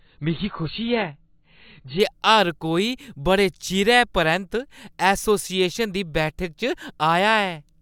मिगी खुशी ऐ जे हर कोई बड़े चिरै परैंत्त एसोसिएशन दी बैठक च आया ऐ।